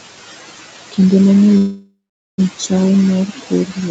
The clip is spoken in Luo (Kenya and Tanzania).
Kinde mang'eny, chal mar kor lwasi ber.